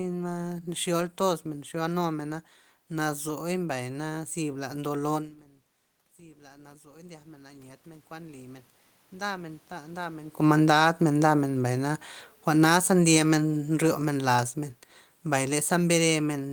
ma nxy'ol toz men nxy'a numena, nazu'y mbes xa mbay na zibla ndo lonmen, zibla nazu'y ndiak men na nyed men kuan limen ndamen ta ndamen kon mandad men ndamen mbay na jwa'naza ndyemen nryo men las men mbay leza mbere men